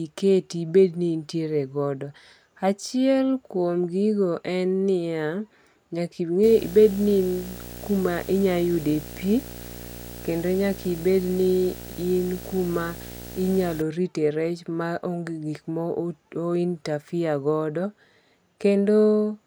, iket i bed ni nitiere godo achiel kuom gigo en niya, nyaka ibed ni in kuma inyalo yude pi, kendo nyaka ibed ni, in kuma inyalo ritoe rech ma onge gik ma o interfere godo, kendo